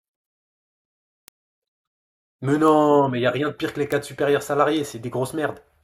Mais non, mais il n'y a rien de pire que les cadres supérieurs salariés, c'est des grosses merdes.